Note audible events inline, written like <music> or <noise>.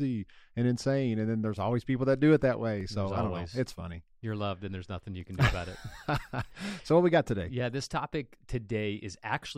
and insane. And then there's always people that do it that way. So there's I don't always. know. It's funny. You're loved, and there's nothing you can do about it. <laughs> so, what we got today? Yeah, this topic today is actually